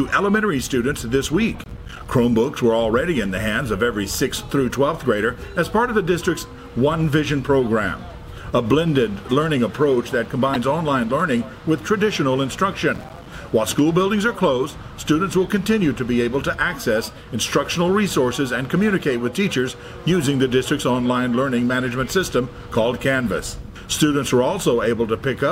elementary students this week. Chromebooks were already in the hands of every 6th through 12th grader as part of the district's One Vision program, a blended learning approach that combines online learning with traditional instruction. While school buildings are closed, students will continue to be able to access instructional resources and communicate with teachers using the district's online learning management system called Canvas. Students are also able to pick